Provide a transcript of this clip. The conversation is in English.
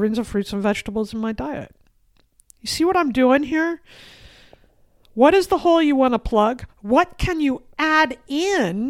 of fruits and vegetables in my diet. You see what I'm doing here? What is the hole you want to plug? What can you add in